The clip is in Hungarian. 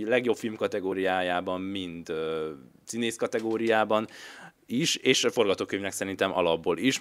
legjobb film kategóriájában, mind ö, színész kategóriában is, és a forgatókönyvnek szerintem alapból is,